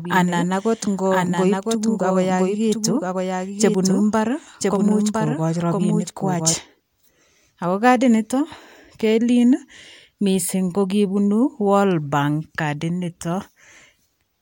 rapinik ii anan akoot ingoib tuguuk ak koyachekituun chebunuu mbar komuuch kogochi rapinik kwaak ago katit nitoon keliin missing ko kibunu [world bank] katit nitoon.